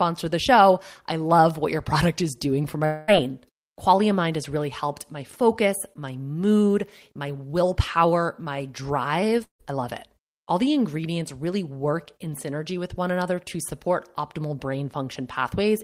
sponsor the show? I love what your product is doing for my brain. Qualia Mind has really helped my focus, my mood, my willpower, my drive. I love it all the ingredients really work in synergy with one another to support optimal brain function pathways,